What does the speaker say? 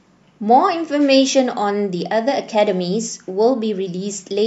more information on the other academies will be released